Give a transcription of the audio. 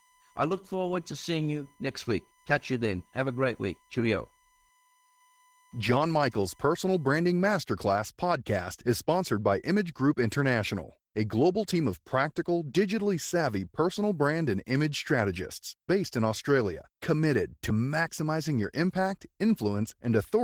I look forward to seeing you next week. Catch you then. Have a great week. Cheerio. John Michael's Personal Branding Masterclass podcast is sponsored by Image Group International, a global team of practical, digitally savvy personal brand and image strategists based in Australia, committed to maximizing your impact, influence, and authority